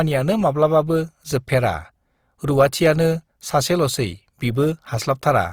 खामानियानो माब्लाबाबो जोबफेरा रूवाथियानो सासेलसै बिबो हास्लाबथारा